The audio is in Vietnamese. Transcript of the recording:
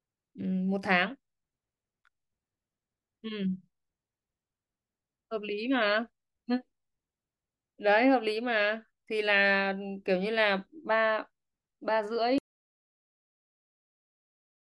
ừ, một tháng ừ, hợp lý mà đấy hợp lý mà thì là kiểu như là ba ba rưỡi